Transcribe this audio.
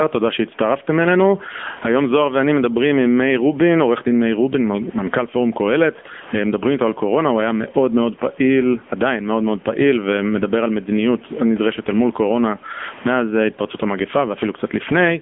תודה שהצטרפתם אלינו. היום זוהר ואני מדברים עם מאיר רובין, עורך דין מאיר רובין, מנכ"ל פורום קהלת. אה, מדברים איתו על קורונה, הוא היה מאוד מאוד פעיל, עדיין מאוד מאוד פעיל, ומדבר על מדיניות הנדרשת אל מול קורונה מאז אה, התפרצות המגפה ואפילו קצת לפני.